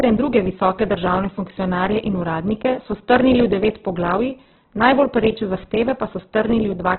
in druge visoke državne funkcionarje in uradnike so strnili v devet poglavij, najbolj pereče zahteve pa so strnili v